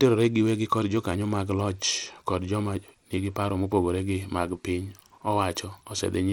materore giwegi kod jokanyo mag loch kod joma nigi paro mopogore gi mag piny owacho osedhi